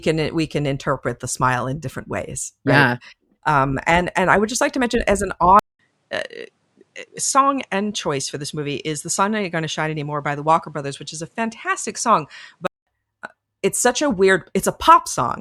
can eh, we can interpret the smile in different ways right? yeah um, and and I would just like to mention as an odd uh, uh, song and choice for this movie is "The Sun Ain't Gonna Shine Anymore" by the Walker Brothers, which is a fantastic song, but uh, it's such a weird. It's a pop song,